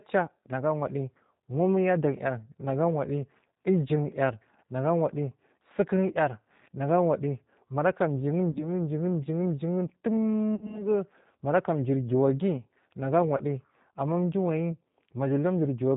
caca nagu a wadi wamgan adanyar naga a wadiyyi ujuwanyar nagu awadi sukunyar naga awadiyyi mora jiwon jiyiwon jiwon dumku mara ka duri giwaguyi nagu a wadiyyi amma dowonyi maju aluya duri